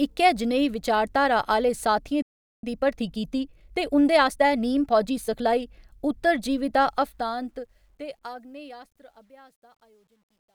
इक्कै जनेही विचारधारा आह्‌‌‌ले साथियें दी भर्थी कीती ते उं'दे आस्तै नीम फौजी सिखलाई, उत्तरजीविता हफ्ता अंत ते आग्नेयास्त्र अभ्यास दा अयोजन कीता।